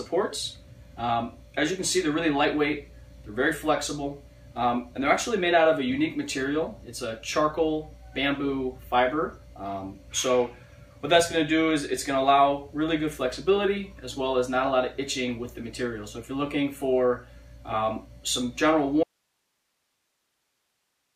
supports. Um, as you can see, they're really lightweight, they're very flexible, um, and they're actually made out of a unique material. It's a charcoal bamboo fiber. Um, so what that's gonna do is it's gonna allow really good flexibility as well as not a lot of itching with the material. So if you're looking for um, some general warmth, support